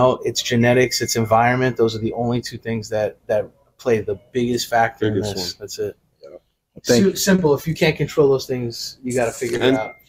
know it's genetics it's environment those are the only two things that that play the biggest factor biggest in this one. that's it Thank simple. If you can't control those things, you got to figure and it out.